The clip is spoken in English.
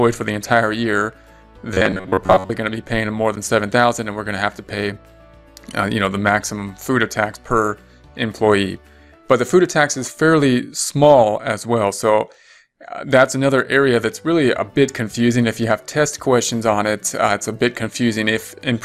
for the entire year, then we're probably going to be paying more than 7,000 and we're going to have to pay, uh, you know, the maximum FUTA tax per employee. But the FUTA tax is fairly small as well. So uh, that's another area that's really a bit confusing. If you have test questions on it, uh, it's a bit confusing. If in